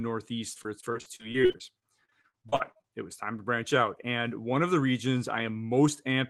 Northeast for its first two years. But it was time to branch out, and one of the regions I am most amped